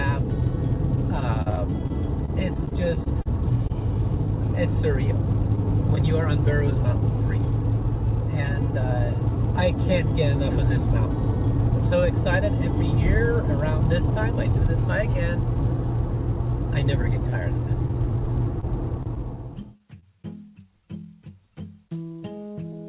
Cap um, it's just it's surreal when you are on Burroughs Mountain 3 and uh, I can't get enough of this mountain I'm so excited every year around this time I do this hike and I never get tired of it